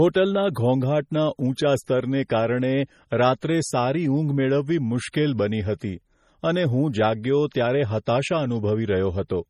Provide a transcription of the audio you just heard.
હોટલના ઘોંઘાટના ઊંચા સ્તરને કારણે રાત્રે સારી ઊંઘ મેળવવી મુશ્કેલ બની હતી, અને હું જાગ્યો ત્યારે હતાશા અનુભવી રહ્યો હતો.